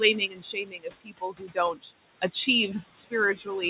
blaming and shaming of people who don't achieve spiritually